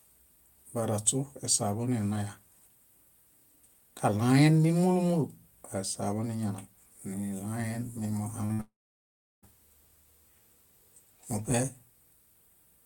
Baraśu esaḃu nenaya, kaɭaen mĩmúlu múlu aesaḃu niñananiɭaen nimoamamiġaɭo Muṗe